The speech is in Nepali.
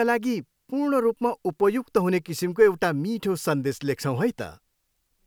लागि पूर्ण रूपमा उपयुक्त हुने किसिमको एउटा मिठो सन्देश लेख्छौँ है त।